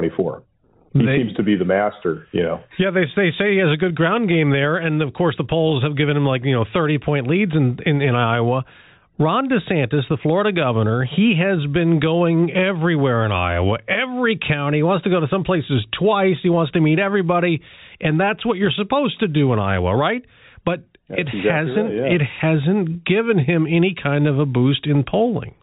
he they, seems to be the master, you know. Yeah, they they say he has a good ground game there, and of course the polls have given him like you know thirty point leads in, in, in Iowa. Ron DeSantis, the Florida governor, he has been going everywhere in Iowa, every county. He wants to go to some places twice. He wants to meet everybody, and that's what you're supposed to do in Iowa, right? But it exactly hasn't right, yeah. it hasn't given him any kind of a boost in polling.